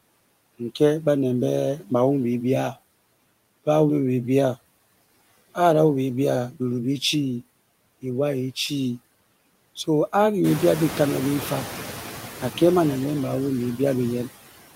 n-kye onet mu mu o-wubi ng o-bawubi bii byaa, a ada-wubi biibyaa. byiru buchi ewa eechiA bii bya bii-kan ǒ ke kyifat, a-kyeng banet mbe mbe ba-wabi ng biibyan,